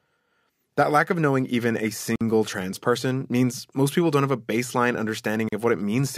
That lack of knowing even a single trans person means most people don't have a baseline understanding of what it means to